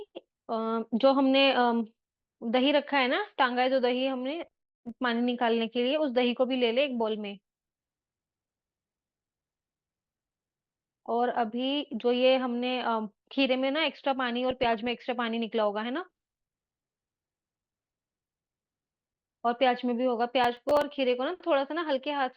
अ, जो हमने अम, दही रखा है ना टांगा है जो दही हमने पानी निकालने के लिए उस दही को भी ले ले एक बोल में और अभी जो ये हमने अम, खीरे में ना एक्स्ट्रा पानी और प्याज में एक्स्ट्रा पानी निकला होगा है ना और प्याज में भी होगा प्याज को और खीरे को ना थोड़ा सा ना हल्के हाथ